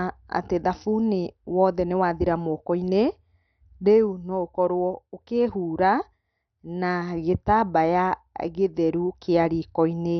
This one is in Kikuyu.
atĩ thabuni wothe nĩ wathira moko-inĩ, rĩu no ũkorwo ũkĩhura na gĩtambaya gĩtheru kĩa riko-inĩ.